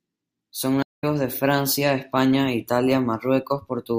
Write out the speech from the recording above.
Son nativos de Francia, España, Italia, Marruecos, Portugal